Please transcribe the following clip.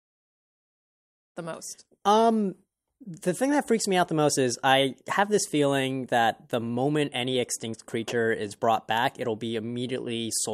all. What about this freaks you out the most? Um, the thing that freaks me out the most is I have this feeling that the moment any extinct creature is brought back, it'll be immediately sold